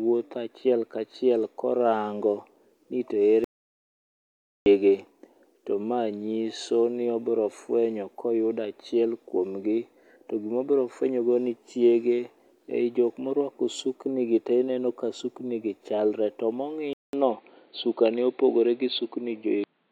wuotho achiel kachiel korango nito ere chiege. To ma nyiso ni obiro fuenyo ka oyudo achiel kuom gi to gima obiro fuenyo go chiege ei jok moruako suknigi, to ineno ka suknigi chalre to mong'iyono, sukane opogore gi sukni gi.